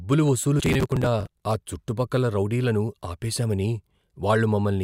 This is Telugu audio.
డబ్బులు వసూలు చేయనివ్వకుండా ఆ చుట్టుపక్కల రౌడీలను ఆపేసామని వాళ్ళు మమ్మల్ని